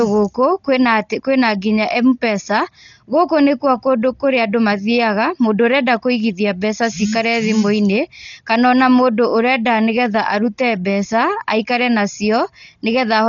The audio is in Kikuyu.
gũkũ, kwĩna nginya M-pesa, gũkũ nĩkuo kũndũ kũrĩa andũ mathiaga, mũndũ ũrenda kũigithia mbeca cikare thimũinĩ, kana ona mũndũ ũrenda nĩgetha arute mbeca, aikare nacio, nĩgetha